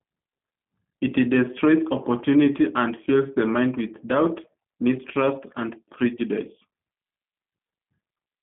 It destroys opportunity and fills the mind with doubt, mistrust and prejudice.